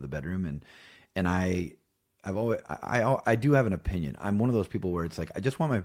the bedroom, and and I. I've always I, I I do have an opinion. I'm one of those people where it's like I just want my